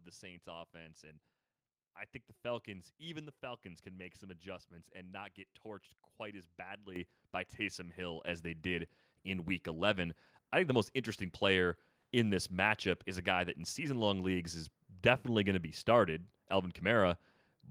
the Saints offense. And I think the Falcons, even the Falcons, can make some adjustments and not get torched quite as badly by Taysom Hill as they did in week 11. I think the most interesting player in this matchup is a guy that in season long leagues is definitely going to be started, Alvin Kamara.